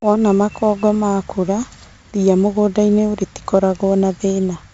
Wona makongo makũra , ria mũgũndaini rĩtĩkoragwo na thĩna.